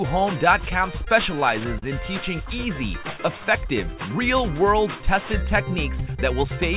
specializes in teaching easy, effective, real-world tested techniques that will save